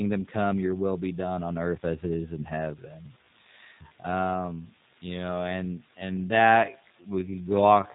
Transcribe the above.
kingdom come, your will be done on earth as it is in heaven. Um, you know, and and that we could walk